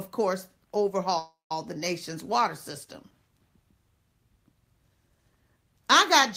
of course, overhaul the nation's water system. I got